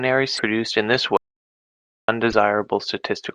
produced in this way undesirable statistical